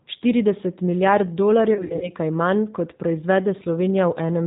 Štirideset milijard dolarjev je nekaj manj, kot proizvede Slovenija v enem